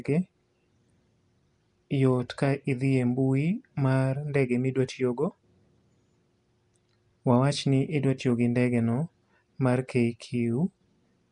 yot ka idhie mbui mar ndege ma idwa tiyogo. Wawachni idwa tiyo gi ndege no mar KQ,